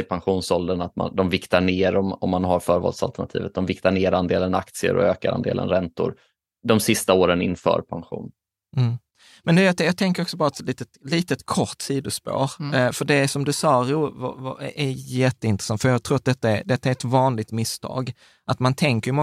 pensionsåldern, att man, de viktar ner, om, om man har förvalsalternativet, de viktar ner andelen aktier och ökar andelen räntor de sista åren inför pension. Mm. Men jag, jag tänker också bara ett litet, litet kort sidospår, mm. Eh, för det som du sa Ro, var, var, är jätteintressant, för jag tror att detta är, detta är ett vanligt misstag. Att man tänker många